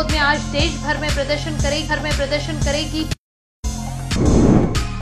में आज देश भर में प्रदर्शन करेगी बीजेपी